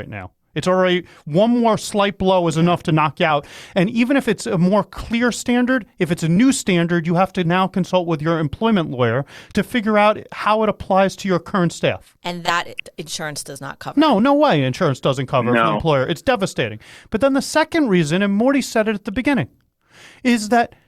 now? It's already one more slight blow is enough to knock you out. And even if it's a more clear standard, if it's a new standard, you have to now consult with your employment lawyer to figure out how it applies to your current staff. And that insurance does not cover. No, no way. Insurance doesn't cover no. an employer. It's devastating. But then the second reason, and Morty said it at the beginning, is that